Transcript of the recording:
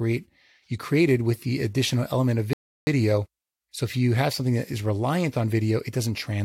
create, you created with the additional element of video. So if you have something that is reliant on video, it doesn't